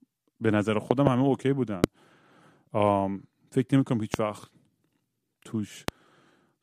به نظر خودم همه اوکی بودن فکر کنم هیچ وقت توش